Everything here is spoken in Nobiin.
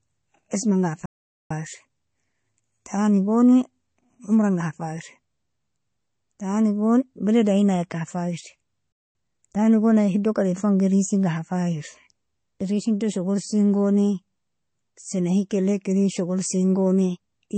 Esmanga, fafair tanigoni omranga hafair, tanigoni bilid aina agika hafair, tanigoni hidokadeifan geresinga hafair, erin hido shoglsingoni sana hikelek erin shoglsingoni